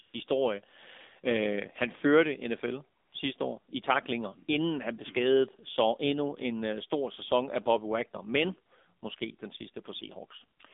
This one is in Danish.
historie. Øh, han førte NFL sidste år i taklinger, inden han beskadet, så endnu en øh, stor sæson af Bobby Wagner. Men måske den sidste for Seahawks.